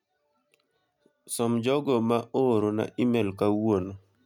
Som jogo ma ooro na imel kawuono.